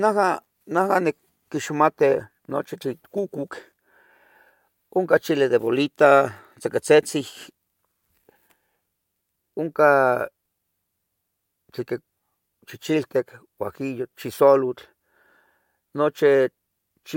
najah, najah niquixmate nochi chil cucuc. unca chile de bolita tzequetzetze, unca sique. chichiltic, guajillo, chisolutl, noche